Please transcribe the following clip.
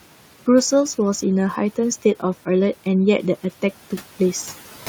Brussels was in A heightened state of alert and yet the attack took place